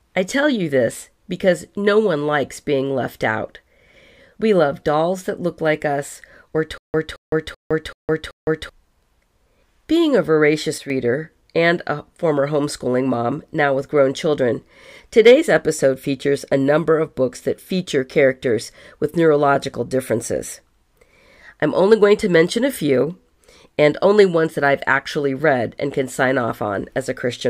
I tell you this because no one likes being left out. We love dolls that look like us or toys Being a voracious reader and a former homeschooling mom, now with grown children, today's episode features a number of books that feature characters with neurological differences. I'm only going to mention a few and only ones that I've actually read and can sign off on as a Christian